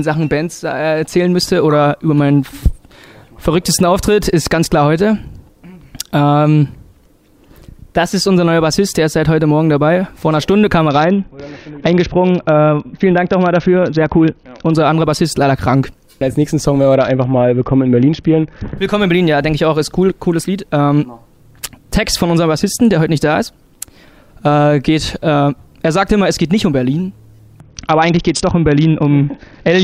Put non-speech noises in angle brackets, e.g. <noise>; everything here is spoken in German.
Sachen Bands äh, erzählen müsste oder über meinen verrücktesten Auftritt, ist ganz klar heute. Ähm, das ist unser neuer Bassist, der ist seit heute Morgen dabei. Vor einer Stunde kam er rein, eingesprungen. Äh, vielen Dank nochmal dafür, sehr cool. Unser anderer Bassist leider krank. Als nächsten Song werden wir da einfach mal Willkommen in Berlin spielen. Willkommen in Berlin, ja, denke ich auch, ist cool, cooles Lied. Ähm, genau. Text von unserem Bassisten, der heute nicht da ist, äh, geht, äh, er sagt immer, es geht nicht um Berlin, aber eigentlich geht es doch in Berlin um <laughs>